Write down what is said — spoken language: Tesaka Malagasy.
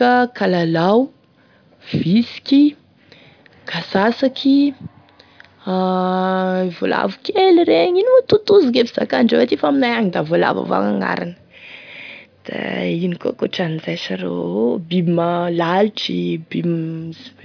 kalalao, vitsiky, kasasaky, volavo kely regny ino moa totozy e fizakandreo an'azy aty fa aminay agny da voalavo avao gn'agnarany da ino koa gn'ankoatran'izay sa ro, biby ma lalitry, biby